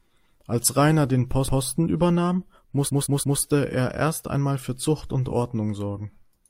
Als Rainer den Posten übernahm, musste er erst einmal für Zucht und Ordnung sorgen.